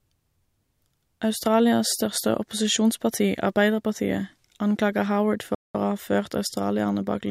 Australias største opposisjonsparti - Arbeiderpartiet - anklager Howard for å ha ført australierne bak